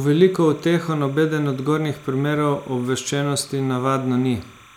veliko uteho nobeden od gornjih primerov obveščenosti navadno ni.